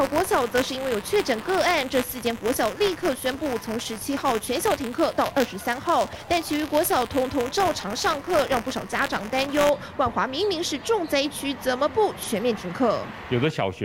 国小则是因为有确诊个案，这四间国小立刻宣布从十七号全校停课到二十三号，但其余国小通通照常上课，让不少家长担忧。万华民明明是重灾区，怎么不全面停课？有的小学